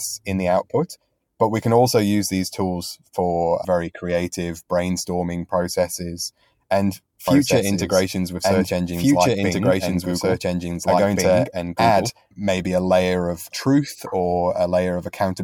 in the output. But we can also use these tools for very creative brainstorming processes. And future integrations with search engines like Bing and Google are going to add maybe a layer of truth or a layer of